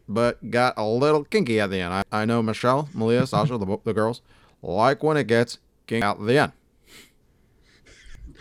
but got a little kinky at the end. I I know Michelle, Malia, Sasha, the, the girls like when it gets kinky at the end.